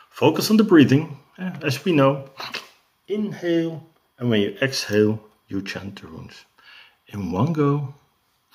Focus on the breathing, eh, as we know. Inhale, and when you exhale, you chant the runes in one go